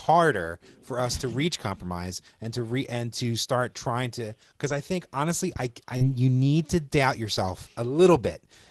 harder for us to reach compromise and to re and to start trying to because i think honestly I, I you need to doubt yourself a little bit